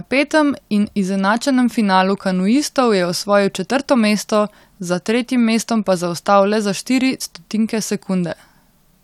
napetem in izenačenem finalu kanuistov je osvojil četrto mesto, za tretjim mestom pa zaostal le za štiri stotinke sekunde.